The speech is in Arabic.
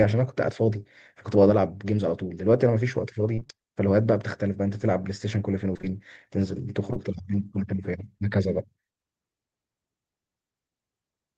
عشان انا كنت قاعد فاضي فكنت بقعد العب جيمز على طول دلوقتي انا مفيش وقت فاضي فالهوايات بقى بتختلف بقى انت تلعب بلاي ستيشن كل فين وفين تنزل تخرج تلعب بينج كل فين وفين هكذا بقى